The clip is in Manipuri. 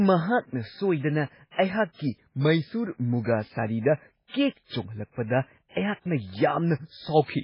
ꯃꯍꯥꯛꯅ ꯁꯣꯏꯗꯅ ꯑꯩꯍꯥꯛꯀꯤ ꯃꯩꯁꯨꯔ ꯃꯨꯒꯥ ꯁꯥꯔꯤꯗ ꯀꯦꯛ ꯆꯣꯡꯍꯜꯂꯛꯄꯗ ꯑꯩꯍꯥꯛꯅ ꯌꯥꯝꯅ ꯁꯥꯎꯈꯤ ꯫